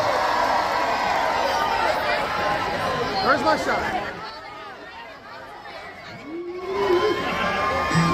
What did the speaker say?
y'all. Where's my shot?